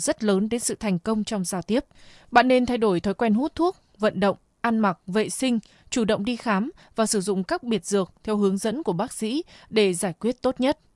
rất lớn đến sự thành công trong giao tiếp. Bạn nên thay đổi thói quen hút thuốc, vận động ăn mặc, vệ sinh, chủ động đi khám và sử dụng các biệt dược theo hướng dẫn của bác sĩ để giải quyết tốt nhất.